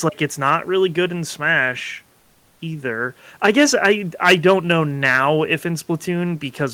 like it's not really good in Smash either. I guess I I don't know now if in Splatoon because